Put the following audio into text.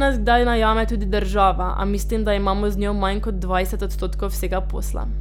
nas kdaj najame tudi država, a mislim, da imamo z njo manj kot dvajset odstotkov vsega posla.